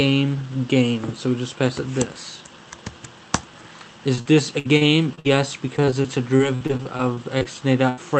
game game. So we just pass it this. Is this a game? Yes, because it's a derivative of